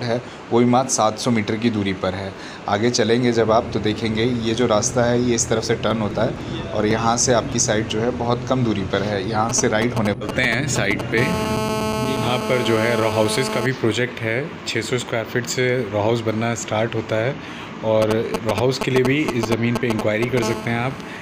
है वो भी मात्र सात सौ मीटर की दूरी पर है आगे चलेंगे जब आप तो देखेंगे ये जो रास्ता है ये इस तरफ से टर्न होता है और यहाँ से आपकी साइट जो है बहुत कम दूरी पर है यहाँ से राइट होने पड़ते हैं साइट पर यहाँ पर जो है रॉ हाउसेस का भी प्रोजेक्ट है 600 स्क्वायर फीट से रॉ हाउस बनना स्टार्ट होता है और रॉ हाउस के लिए भी इस ज़मीन पे इंक्वायरी कर सकते हैं आप